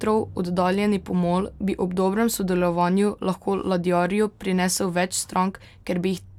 oddaljeni pomol bi ob dobrem sodelovanju lahko ladjarju prinesel več strank, ker bi jih